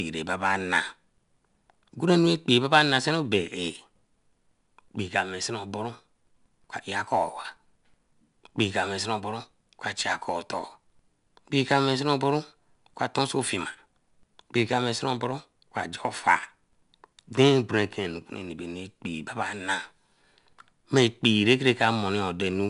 ra baba nah. Gore nu ekpee baba a bae ah, ekpee ka wesenoboru, oka eyeeh okai owa, kpee ka wesen oboru oka chi oka otoh, kpee ka wesen oboru oka tensofina, kpee ka wesonoboru oka jai ofar eberekena nukanu baba nah mo kpee babaeramo